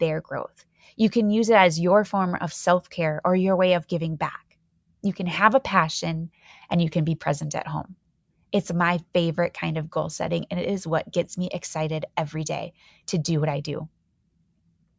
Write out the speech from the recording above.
their growth. You can use it as your form of self care or your way of giving back. You can have a passion and you can be present at home. It's my favorite kind of goal setting, and it is what gets me excited every day to do what I do.